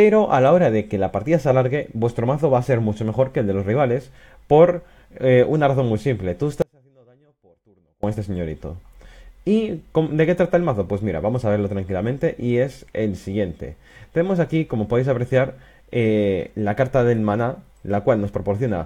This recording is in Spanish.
Pero a la hora de que la partida se alargue, vuestro mazo va a ser mucho mejor que el de los rivales por eh, una razón muy simple. Tú estás con este señorito. ¿Y de qué trata el mazo? Pues mira, vamos a verlo tranquilamente y es el siguiente. Tenemos aquí, como podéis apreciar, eh, la carta del maná, la cual nos proporciona